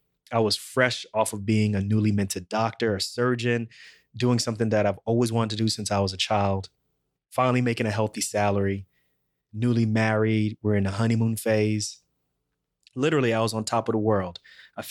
I was fresh off of being a newly minted doctor, a surgeon, doing something that I've always wanted to do since I was a child, finally making a healthy salary, newly married. We're in the honeymoon phase. Literally, I was on top of the world. I